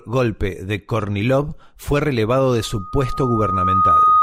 golpe de Kornílov, fue relevado de su puesto gubernamental.